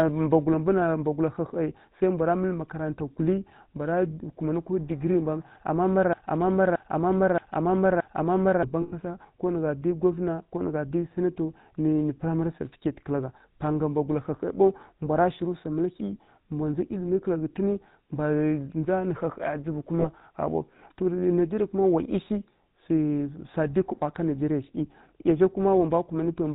mbwagula mbu na, mbwagula hahai sai mbwa ra mǝlǝ makaranta kulǝ, mbwara kumanǝ ko digǝri, amma má rana shugaban kasa, ko nǝ gha dyi gwavǝna, ko nǝ gha dyi sǝnator nǝ primary school safticatǝ kǝla gha, panga mbwagula hahai ɓaw mbwara shirǝ swa mǝla hyi, mbwa ndza ilimi kǝla ghǝtǝnǝ, mbwa ndza nǝ hahaiya dzǝvu kuma ƙha ɓaw. Rǝ nigeria mma ɓaw ƙha ɓaw, rǝ nigeria kuma wa ˈiyi shi, swa dyi kaɓowa ká nigeria sǝghǝ. ˈIya zha kuma wa mbwa kumanǝ pwai